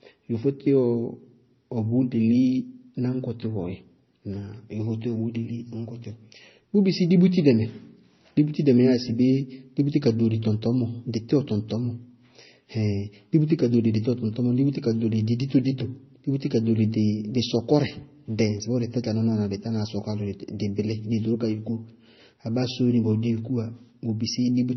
yofó tíwɔ wɛ bʋʋ tilí náñkɔ tíwɔɔ dzɛ. Ŋnáa? Yofó tíwɔ wɛ bʋʋ lilí ŋñkɔ tíwɔɔ. Bʋʋ bisí dí búti dɩmɛ. Dí búti dɩmɛ yáa sɩ bé? Dí búti ka ɖóli tɔŋtɔñmɔ, dɩ tíwɔ tɔŋtɔñmɔ. Ɛhɛɛŋ! Dí búti ka ɖóli dɩ tíwɔ tɔŋtɔñmɔ, dí búti ka ɖóli dɩ dito ditɔ, dí búti ka ɖóli dɩ sɔkɔrɛ. Dɛ ŋsɩbɔɔ dɩɩ tádzanʋnáa sɔkɔwá lɔ dɩ bɩlíɩ dɩ ɖoró ka yúkú, abáa sóóni na bɔɔ dí yúkúwá bʋ bisí dí búti